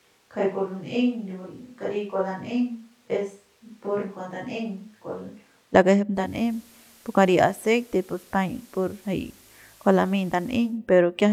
kjai kua lun'eiñ rapu kari ku lan'eiñ es pur kua ndan'eiñ kua lakejep ndan'em pu kari aceite pus paiñ pur jay kua lamey ndan'eiñ pero kiajay